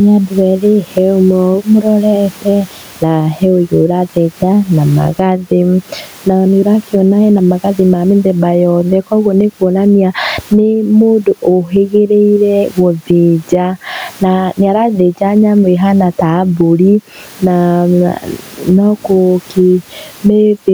nĩ andũ eri, he ũmwe ũmũrorete na hena ũngĩ arathĩnja na magathĩ, na nĩ ũrakiona ena magathĩ ma mĩthemba yothe. Koguo nĩ kuonania nĩ mũndũ ũhĩgĩrĩire gũthinja. Na nĩ arathĩnja nyamũ ĩhana ta mbũrĩ. No gũkĩmĩthĩnja